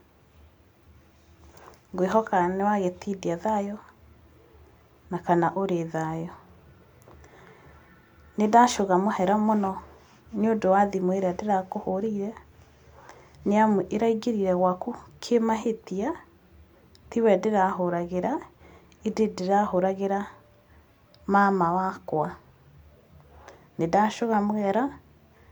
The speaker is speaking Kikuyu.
Ngwĩhoka nĩ wagĩtinda thayũ kana ũrĩ thayũ. Nĩ ndacũga mahera mũno nĩ ũndũ wa thimũ ĩrĩa ndĩrakũhũrĩire nĩ amu ĩraingĩrire gwaku kĩ mahĩtia tiwe ndĩrahũragĩra, ĩndĩ ndĩrahũragĩra mama wakwa. Nĩ ndacũga mũhera